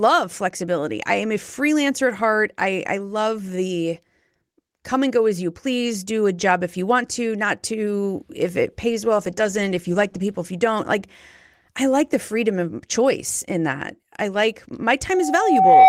love flexibility. I am a freelancer at heart. I, I love the come and go as you please, do a job if you want to, not to, if it pays well, if it doesn't, if you like the people, if you don't. Like, I like the freedom of choice in that. I like my time is valuable. I,